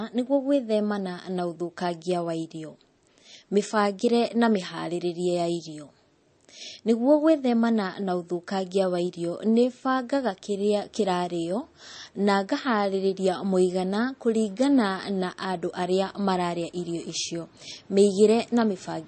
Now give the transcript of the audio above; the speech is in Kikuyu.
nĩguo gũĩthemana na ũthũkangia wa irio. Mĩbangĩre na mĩharĩrĩrie ya irio. Nĩguo gwĩthemana na ũthĩkangia wa irio nĩ bangaga kĩrĩa kĩrarĩywo na ngaharĩrĩria mũigana kũringana na andũ arĩa mararĩa irio icio. Mĩigire na mĩbangĩre